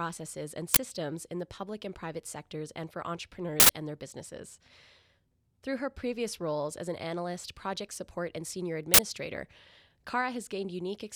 processes and systems in the public and private sectors and for entrepreneurs and their businesses. Through her previous roles as an analyst, project support, and senior administrator, Kara has gained unique